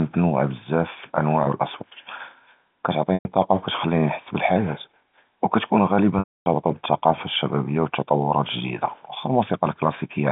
מֻתַעַדִד בְּזַאפ פִי הַאַנְווַاع וְהָאֻצְוּאת, וְקִתְעַטִי הַטַּאקַּה וְקִתְכַלִּינִי נִחְס בַּחַיַאת, וְקִתְקוּן גַּלְבַּן מֻרְתַבְּטָה בַּתַּקַּפּוּת הַשַּׁבַּאבִיָּה וְהַתַּקַדֻּמּוֹת הַגְּדִידִין, וְלָקִין הַמוּסִיקָא הַקְּלָאסִיקִית